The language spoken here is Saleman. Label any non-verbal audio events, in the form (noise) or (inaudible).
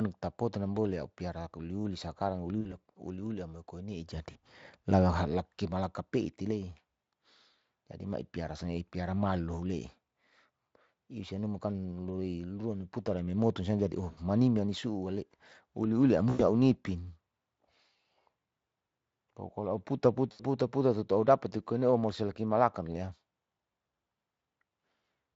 wan tapoton nambole a'u piara uliuli sakarang uliuli ameko'one jadi (hesitation) laki malaka peti'le jadi mai piara (noise) malu hule, isia numu kan loi luan putara memoto sian jadi oh maningan su'u uale, uliuli a'u musi a'u nipin pokolo a'u puta puta puta tutu a'u dapa tu kan oh masele kimalaka milea